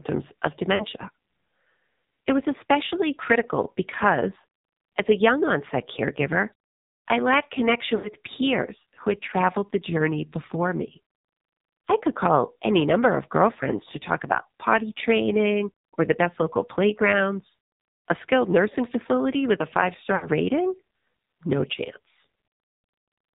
symptoms of dementia. It was especially critical because, as a young onset caregiver, I lacked connection with peers who had traveled the journey before me. I could call any number of girlfriends to talk about potty training or the best local playgrounds, a skilled nursing facility with a five star rating? No chance.